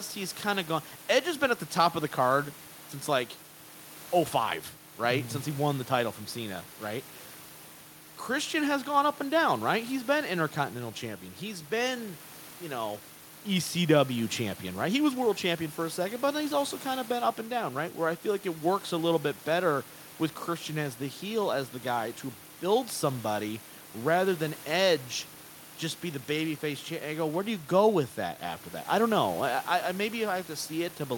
he's kind of gone, Edge has been at the top of the card since like 05 right? Mm-hmm. Since he won the title from Cena, right? Yeah. Christian has gone up and down, right? He's been Intercontinental Champion. He's been, you know, ECW champion, right? He was world champion for a second, but he's also kind of been up and down, right? Where I feel like it works a little bit better with Christian as the heel, as the guy to build somebody rather than Edge just be the babyface champ. I go, where do you go with that after that? I don't know. I, I maybe I have to see it to